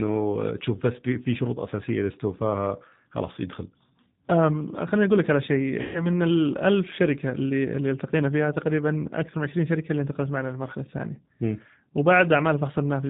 انه تشوف بس في شروط اساسيه اذا استوفاها خلاص يدخل؟ خليني اقول لك على شيء من ال شركه اللي اللي التقينا فيها تقريبا اكثر من 20 شركه اللي انتقلت معنا للمرحله الثانيه. م. وبعد اعمال فحصناها في